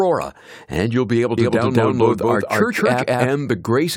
Aurora, and you'll be able to download both our church app and the Grace